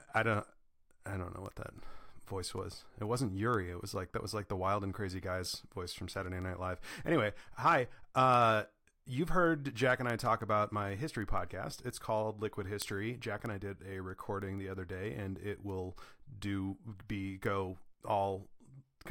I don't, I don't know what that voice was. It wasn't Yuri. It was like that was like the wild and crazy guy's voice from Saturday Night Live. Anyway, hi. Uh, you've heard Jack and I talk about my history podcast. It's called Liquid History. Jack and I did a recording the other day, and it will do be go all